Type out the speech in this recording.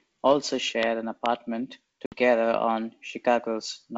also shared an apartment together on Chicago's